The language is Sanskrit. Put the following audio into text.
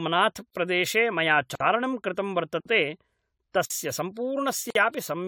सोमनाथ् प्रदेशे मया चारणं कृतं वर्तते तस्य सम्पूर्णस्यापि